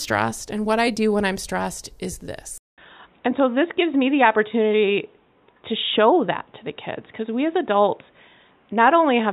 stressed, and what I do when I'm stressed is this. And so this gives me the opportunity to show that to the kids because we as adults not only have